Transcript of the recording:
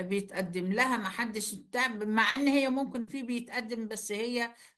بيتقدم لها ما حدش بتاع مع ان هي ممكن في بيتقدم بس هي